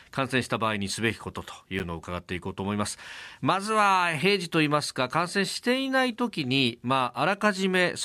感染した場合にすべきことというのを伺っていこうと思いますまずは平時といいますか感染していない時に、まあ、あらかじめ